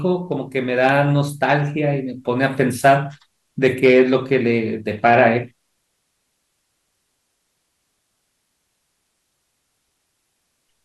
hijo, como que me da nostalgia y me pone a pensar de qué es lo que le depara a él.